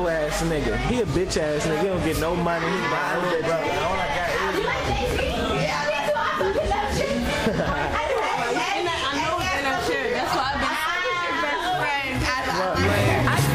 ass nigga. He a bitch ass nigga. He don't get no money. He my little brother. All I got is. you.